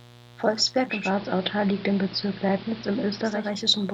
Wolfsberg im Schwarzautal liegt im Bezirk Leibnitz im österreichischen